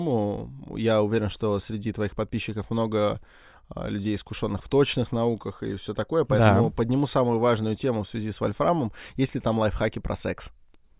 тему. Я уверен, что среди твоих подписчиков много а, людей, искушенных в точных науках и все такое, поэтому да. подниму самую важную тему в связи с вольфрамом. Есть ли там лайфхаки про секс?